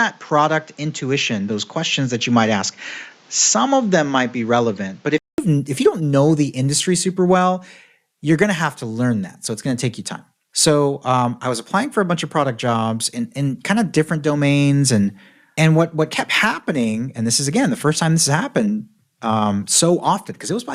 that product intuition, those questions that you might ask. Some of them might be relevant, but if you if you don't know the industry super well, you're going to have to learn that. So it's going to take you time. So um, I was applying for a bunch of product jobs in, in kind of different domains, and and what what kept happening, and this is again the first time this has happened um, so often because it was